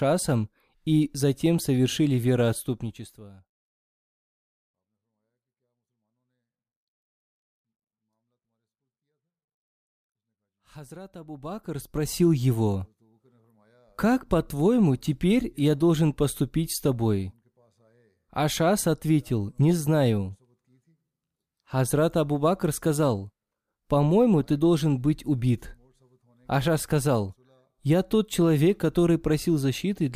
Ашасом и затем совершили вероотступничество. Хазрат Абу Бакр спросил его, «Как, по-твоему, теперь я должен поступить с тобой?» Ашас ответил, «Не знаю». Хазрат Абу Бакр сказал, «По-моему, ты должен быть убит». Ашас сказал, «Я тот человек, который просил защиты